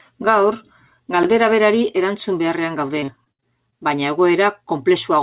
Gaur, galdera berari erantzun beharrean gaude, baina egoera konplexuago